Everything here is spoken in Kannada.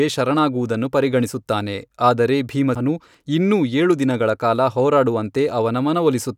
ಶರಣಾಗುವುದನ್ನು ಪರಿಗಣಿಸುತ್ತಾನೆ, ಆದರೆ ಭೀಮಸಿಂಹನು ಇನ್ನೂ ಏಳು ದಿನಗಳ ಕಾಲ ಹೋರಾಡುವಂತೆ ಅವನ ಮನವೊಲಿಸುತ್ತಾನೆ.